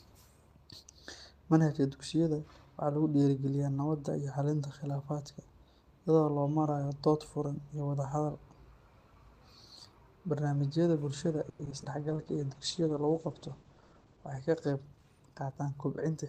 manhajka dugsiyada waxaa lagu dhiirrigeliyaa nabadda iyo xallinta khilaafaadka iyadoo loo marayo dood furan iyo wada hadal. Barnaamijyada bulshada iyo is dhexgalka ee dugsiyada lagu qabto waxay ka qeyb qaataan kobcinta